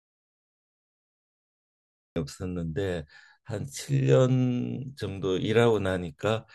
없었는데 한 7년 정도 일하고 나니까